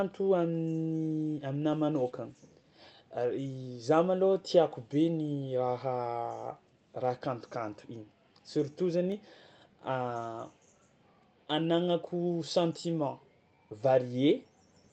amin'ny aminahy manôkagna: za malôha tiàko be ny aha raha kantokanto iny surtout zany anagnako sentiment varié